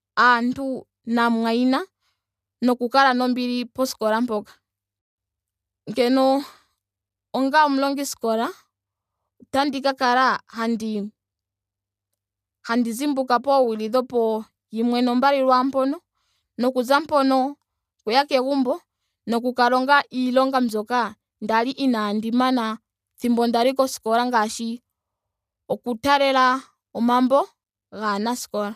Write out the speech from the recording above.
aantu namumwayina. noku kala nombli poskola mpoka. Ngeno onga omulongiskola otandi kala handi handi zimbuka poowili dhopoyimwe nombali lwaampoka. noku za mpono okuya kegumbo. noku ka longa iilonga mbyoka ndali inaandi mana thimbo ndali koskola ngaashi oku talela omambo gaanaskola.